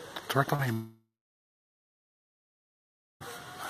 Torta lá